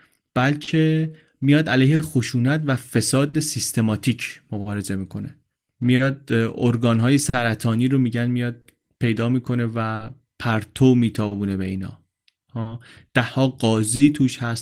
بلکه میاد علیه خشونت و فساد سیستماتیک مبارزه میکنه میاد ارگانهای سرطانی رو میگن میاد پیدا میکنه و پرتو میتابونه به اینا دهها قاضی توش هست